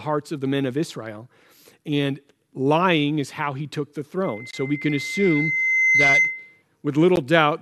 hearts of the men of Israel. And lying is how he took the throne. So we can assume that, with little doubt,